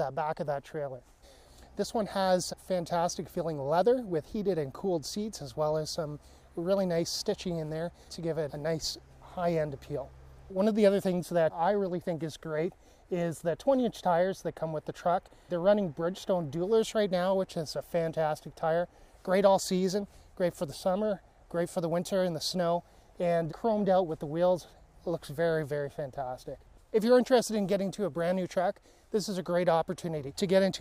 that back of that trailer. This one has fantastic feeling leather with heated and cooled seats as well as some really nice stitching in there to give it a nice high-end appeal. One of the other things that I really think is great is the 20 inch tires that come with the truck. They're running Bridgestone Duelers right now, which is a fantastic tire. Great all season, great for the summer, great for the winter and the snow, and chromed out with the wheels. It looks very, very fantastic. If you're interested in getting to a brand new truck, this is a great opportunity to get into